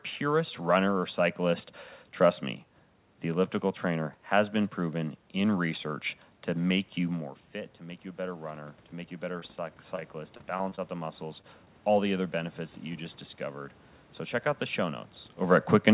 purist runner or cyclist, trust me, the elliptical trainer has been proven in research to make you more fit, to make you a better runner, to make you a better cyclist, to balance out the muscles, all the other benefits that you just discovered. So check out the show notes over at